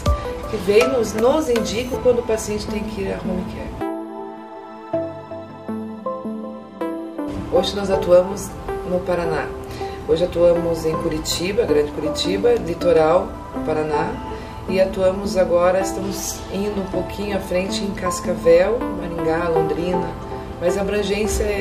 que vem nos, nos indicam quando o paciente tem que ir a home care. Hoje nós atuamos no Paraná. Hoje atuamos em Curitiba, Grande Curitiba, litoral do Paraná, e atuamos agora, estamos indo um pouquinho à frente em Cascavel, Maringá, Londrina, mas a abrangência